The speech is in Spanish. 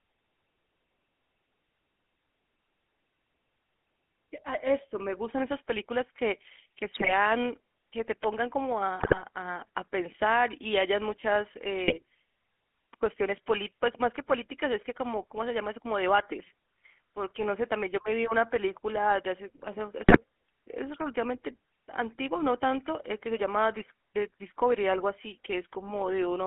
Ah, Eso, me gustan esas películas que, que sean, que te pongan como a, a, a- a pensar y hayan muchas eh, cuestiones políticas, pues más que políticas, es que como, ¿cómo se llama eso? Como debates. Porque no sé, también yo me vi una película de hace, hace, hace- es relativamente antigua, no tanto, eh, que se llama Dis- de Discovery, algo así, que es como de un